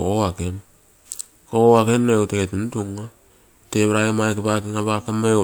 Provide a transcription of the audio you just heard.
kogogakenno mani tuntun teego raigomma aike pake anapakemmoi, egu